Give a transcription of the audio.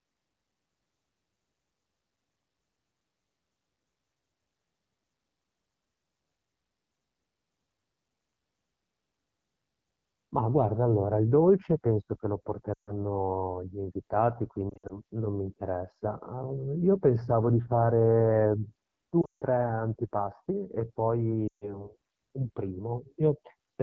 Ma guarda, allora, il dolce penso che lo porteranno gli invitati, quindi non, non mi interessa. Ah, io pensavo di fare due o tre antipasti e poi un primo. Io,